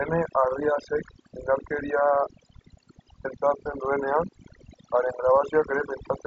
Irene Arriasek, indarkeria pentsatzen duenean, haren grabazioak ere pentsatzen